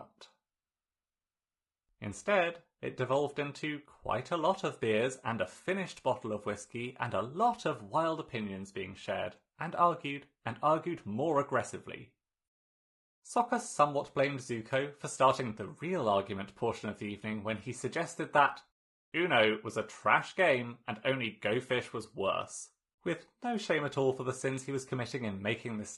not. Instead, it devolved into quite a lot of beers and a finished bottle of whiskey and a lot of wild opinions being shared and argued and argued more aggressively. Sokka somewhat blamed Zuko for starting the real argument portion of the evening when he suggested that Uno was a trash game and only Go Fish was worse, with no shame at all for the sins he was committing in making this